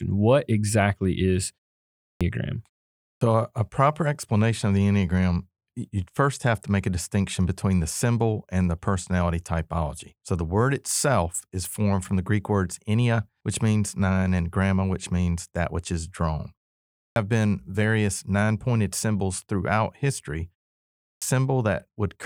What exactly is Enneagram? so a, a proper explanation of the Enneagram, you first have to make a distinction between the symbol and the personality typology. So the word itself is formed from the Greek words ennea, which means nine, and gramma, which means that which is drawn. have been various nine pointed symbols throughout history symbol that would